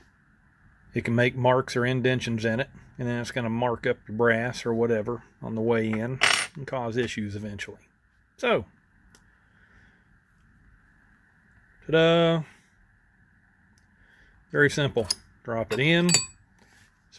It can make marks or indentions in it, and then it's going to mark up your brass or whatever on the way in and cause issues eventually. So, Ta-da! Uh, very simple. Drop it in. It's